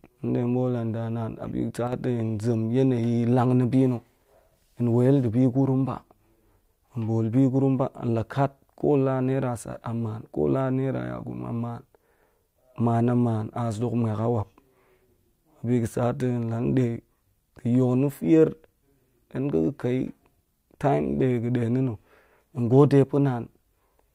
Hen ɗe bo̱o̱l an da naanm abi ga̱ sa to henb zem yane yi lang na̱ bi na̱, hen wel nɗe bi gurum ba, hen bool bi gurum a, hen la kat ko la nera sar an man, ko la a nera ya gurum an man man an man aas dok muak hawap, biga̱ sa to hen la ɗe, ga̱ yol na̱ fier hen ga̱ ga̱ kai time na̱ ga̱ de na̱n na̱. Hen gode pa̱ naan,